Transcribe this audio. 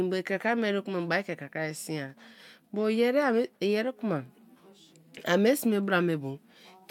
kra kra me ere kuma i bari kra kra ye sin a but yeri kuma amei sme bra me bu me bu